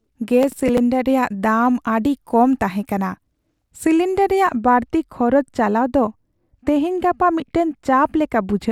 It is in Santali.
ᱜᱮᱥ ᱥᱤᱞᱤᱱᱰᱟᱨ ᱨᱮᱭᱟᱜ ᱫᱟᱢ ᱟᱹᱰᱤ ᱠᱚᱢ ᱛᱟᱦᱮᱸ ᱠᱟᱱᱟ ᱾ ᱥᱤᱞᱤᱱᱰᱟᱨ ᱨᱮᱭᱟᱜ ᱵᱟᱹᱲᱛᱤ ᱠᱷᱚᱨᱚᱪ ᱪᱟᱞᱟᱣ ᱫᱚ ᱛᱮᱦᱮᱧᱼᱜᱟᱯᱟ ᱢᱤᱫᱴᱟᱝ ᱪᱟᱯ ᱞᱮᱠᱟ ᱵᱩᱡᱷᱟᱹᱜᱼᱟ